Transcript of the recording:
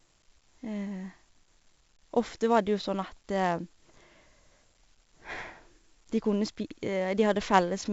Ofte var det jo sånn at de kunne spi de hadde felles